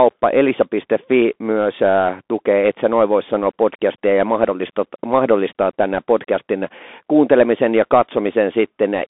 elisa.fi myös äh, tukee, että sä noin voisi sanoa podcastia ja mahdollistaa, mahdollistaa podcastin kuuntelemisen ja katsomisen sitten